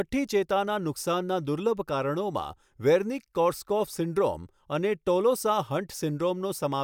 છઠ્ઠી ચેતાના નુકસાનના દુર્લભ કારણોમાં વેર્નિક કોર્સકોફ સિન્ડ્રોમ અને ટોલોસા હન્ટ સિન્ડ્રોમનો